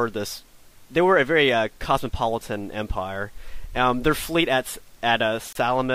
this. They were a very uh, cosmopolitan empire. Um, their fleet at at uh, Salamis